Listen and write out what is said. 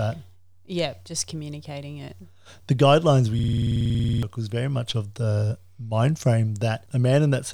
that. Yeah, just communicating it. The guidelines we circles very much of the mind frame that a man in that